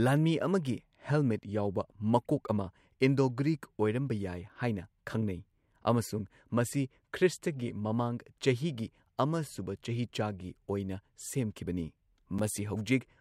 ꯂꯥꯟꯃꯤ ꯑꯃꯒꯤ ꯍꯦꯜꯃꯦꯠ ꯌꯥꯎꯕ ꯃꯀꯣꯛ ꯑꯃ, ꯏꯟꯗꯣ ꯒ꯭ꯔꯤꯛ ꯑꯣꯏꯔꯝꯕ ꯌꯥꯏ ꯍꯥꯏꯅ ꯈꯪꯅꯩ, ꯑꯃꯁꯨꯡ ꯃꯁꯤ ꯈ꯭ꯔꯤꯁꯇꯒꯤ ꯃꯃꯥꯡ ꯆꯍꯤꯒꯤ ꯑꯃꯁꯨꯕ ꯆꯍꯤꯆꯥꯒꯤ ꯑꯣꯏꯅ ꯁꯦꯝꯈꯤꯕꯅꯤ, ꯃꯁꯤ ꯍꯧꯖꯤꯛ